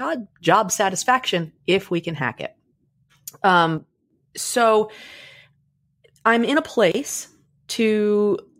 job job satisfaction if we can hack it. Um, so I'm in a place to